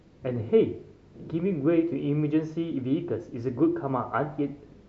and hey giving way to emergency in vehicles is good karma ain't it